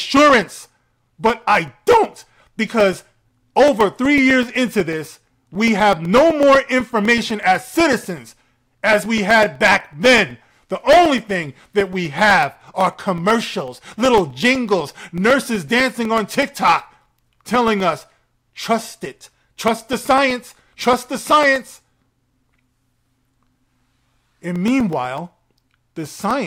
assurance, but I don't because over three years into this, we have no more information as citizens as we had back then. The only thing that we have are commercials, little jingles, nurses dancing on TikTok telling us, trust it, trust the science, trust the science. And meanwhile, the science